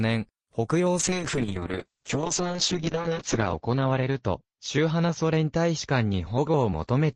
年、北洋政府による共産主義弾圧が行われると、周波なソ連大使館に保護を求め